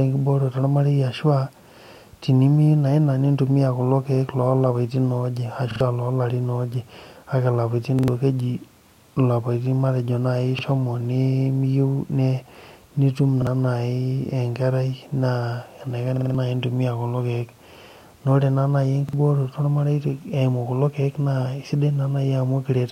lenkibooroto ormarei ashuua tenimiyieu naa ina nintumia kulo kiek loolapaitin ooje kake ilapaitin duo keji ilapaitin matejo ishomo naaji miyieu nitum naa naaji enkerai naa enaikash naaji intumiya kulo kiek naa teniata naaji enkibooroto ormarei eeimu kuko kiek naa. Eisidai naa naaji amu ekiret